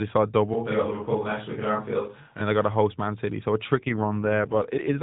Merseyside double. They got Liverpool the next week at Anfield, and then they got a host Man City. So a tricky run there, but it is